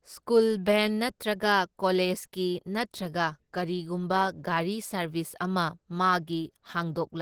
School van ꯅꯠꯇ꯭ꯔꯒ ꯀꯣꯂꯦꯁꯀꯤ ꯅꯠꯇ꯭ꯔꯒ ꯀꯔꯤꯒꯨꯝꯕ ꯒꯥꯔꯤ ꯁꯔꯚꯤꯁ ꯑꯃ ꯃꯥꯒꯤ ꯍꯥꯡꯗꯣꯛꯂꯒꯅꯤ꯫